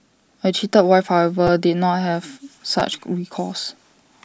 A cheated wife however did not have such recourse